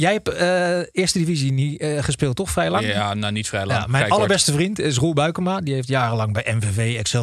hebt uh, eerste divisie niet eh, gespeeld, toch? Vrij lang? Ja, nou niet vrij lang. mijn allerbeste vriend is Roel Buikema. Die heeft jarenlang bij MVV, Excelsior,